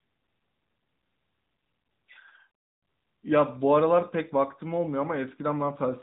Ya bu aralar pek vaktim olmuyor ama eskiden ben felsefe